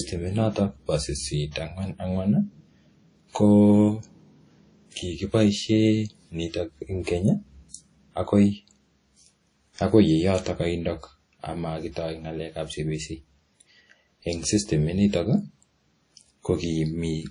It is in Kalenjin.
sistimit notok pa 8.4.4 ko kikioaishe nitok eng' keny akoi ye yotok aindok ye makitai ng'alek ap CBC. Eng' sistiminotok i, ko kimi